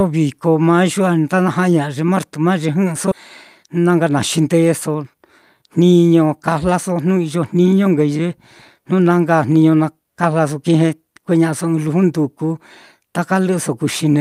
viko mayu á nda naja'aña'a ye martuma á, ye jɨꞌɨso na nka na xindeso, jniño kajlaso, jnu iyo jniño nkai ye jnu na nka jniño na kajlaso, -ki ña'aso ɨ́ɨ́n luju nduku taka lɨꞌɨso kuxinera